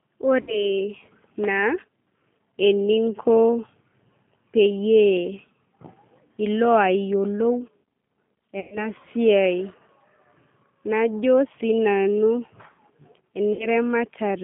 Ore na eninko peyie iko ayiolou enasiai najo na sinanu eneramatare